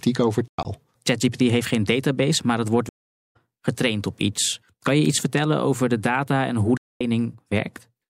over taal. ChatGPT heeft geen database, maar het wordt getraind op iets. Kan je iets vertellen over de data en hoe training werkt?